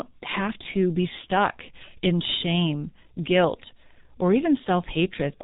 have to be stuck in shame, guilt, or even self hatred